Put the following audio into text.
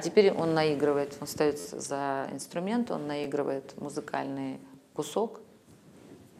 теперь он наигрывает, он встает за инструмент, он наигрывает музыкальный кусок,